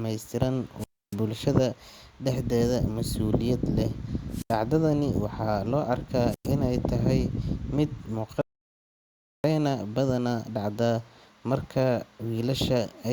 dhameystiran bulshada dhexdeeda masuuliyad leh. Dhacdadani waxaa loo arkaa inay tahay mid muqadas waxayna badanaa dhacdaa marka wiilasha ay